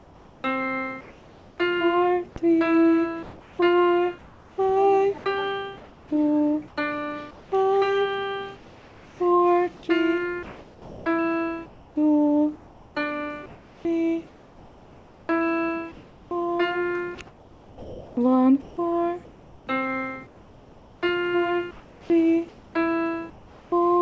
Four, three, four, five, two, five, four, three, two, three, four, one, four.